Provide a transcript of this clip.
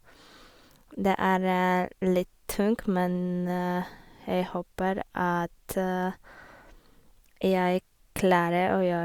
Det er litt tungt, men jeg håper at jeg klarer å gjøre